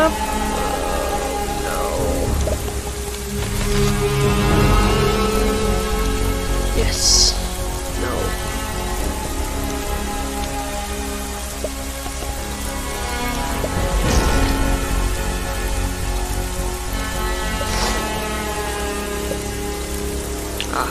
up? no. Yes. No.